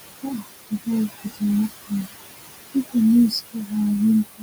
ka ah dadaalka jawaabtan, bixi miiska caawinta.